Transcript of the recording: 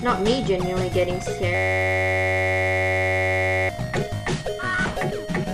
Not me genuinely getting scared.